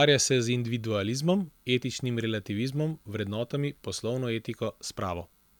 se z individualizmom, etičnim relativizmom, vrednotami, poslovno etiko, spravo...